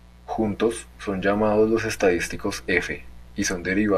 Juntos, son llamados los estadísticos F, y son derivados